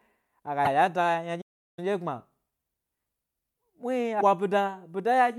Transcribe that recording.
aɗye ada aynaɗyi dye, gbma muhni aga ɓwa bida, ɓida a ɗya